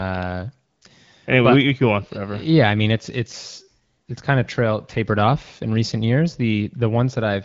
Uh, anyway, but, we, could go on forever. Yeah, I mean it's it's it's kind of trail tapered off in recent years. The the ones that I've